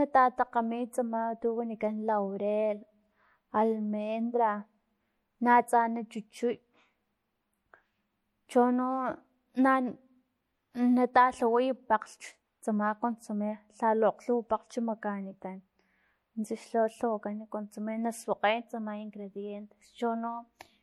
nata takgami tsama tu wanikan laurel, almendra, natsa nachuchuy chono na- natalhaway pakglhch tsama consome, lhalu akglhuwa pakglhch makanikan nuntsa xa lhawakan consome na suakgay tsama ingredientes chono-